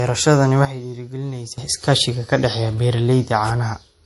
Beerashadani waxay dhiirigelinaysaa iskaashiga ka dhexeeya beeralayda caanaha.